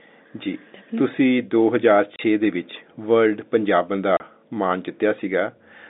ਜੀ ਤੁਸੀਂ 2006 ਦੇ ਵਿੱਚ ਵਰਲਡ ਪੰਜਾਬਨ ਦਾ ਮਾਨ ਜਿੱਤਿਆ ਸੀਗਾ